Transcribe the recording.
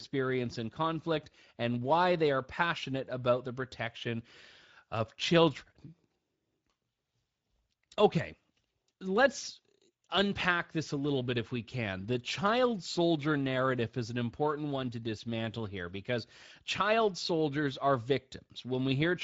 experience in conflict and why they are passionate about the protection of children. Okay, let's unpack this a little bit if we can. The child soldier narrative is an important one to dismantle here because child soldiers are victims. When we hear